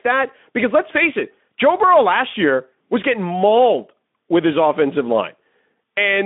that because let's face it, Joe Burrow last year was getting mauled with his offensive line. And